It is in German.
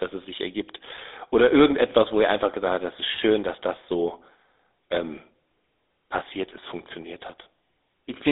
dass es sich ergibt oder irgendetwas, wo ihr einfach gesagt habt, das ist schön, dass das so ähm, passiert ist, funktioniert hat. Ich